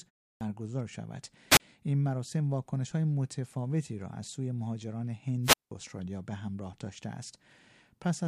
برگزار شود این مراسم واکنش های متفاوتی را از سوی مهاجران هندی استرالیا به همراه داشته است پس